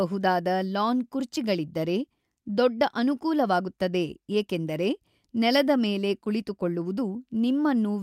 lawn ಕುರ್ಚಿಗಳಿದ್ದರೆ ದೊಡ್ಡ ಅನುಕೂಲವಾಗುತ್ತದೆ ಏಕೆಂದರೆ ನೆಲದ ಮೇಲೆ ಕುಳಿತುಕೊಳ್ಳುವುದು ನಿಮ್ಮನ್ನು